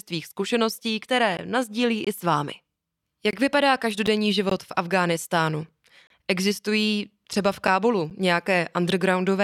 čerstvých zkušeností, které nazdílí i s vámi. Jak vypadá každodenní život v Afghánistánu? Existují třeba v Kábulu nějaké undergroundové